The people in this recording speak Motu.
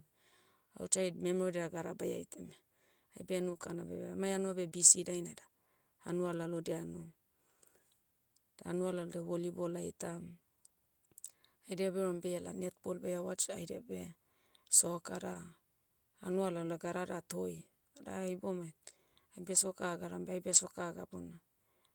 Outside memero dia gada baia itam ia, aibe henu kana beh emai hanua beh bisi dainai da, hanua lalodia anom. Da hanua lalodia volleyball aitam, haida beh eruam beiela netball beie watch haida beh, soka da, hanua lalna gadara toi. Da ai ibomai, aibe soka agadam beh aibe soka gabuna.